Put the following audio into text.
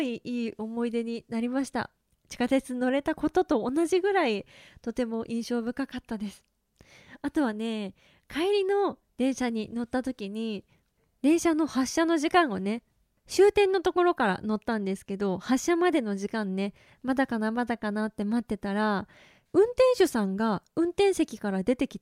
いいい思い出になりました地下鉄に乗れたことと同じぐらいとても印象深かったですあとはね帰りの電車に乗った時に電車の発車の時間をね終点のところから乗ったんですけど発車までの時間ねまだかなまだかなって待ってたら運転手さんが運転席から出てき